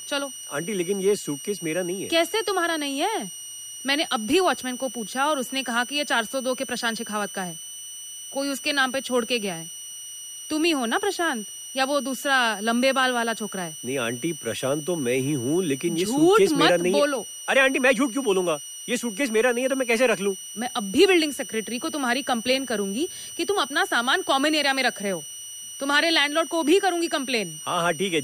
चलो आंटी लेकिन ये सूटकेस मेरा नहीं है कैसे तुम्हारा नहीं है मैंने अब भी वॉचमैन को पूछा और उसने कहा कि ये 402 के प्रशांत शेखावत का है कोई उसके नाम पे छोड़ के गया है तुम ही हो ना प्रशांत या वो दूसरा लंबे बाल वाला छोकरा है नहीं आंटी प्रशांत तो मैं ही हूँ लेकिन ये सूटकेस मेरा नहीं बोलो है। अरे आंटी मैं झूठ क्यों बोलूंगा ये सूटकेस मेरा नहीं है तो मैं कैसे रख लू मैं अब भी बिल्डिंग सेक्रेटरी को तुम्हारी कंप्लेन करूंगी कि तुम अपना सामान कॉमन एरिया में रख रहे हो तुम्हारे लैंडलॉर्ड को भी करूंगी कंप्लेन हाँ हाँ ठीक है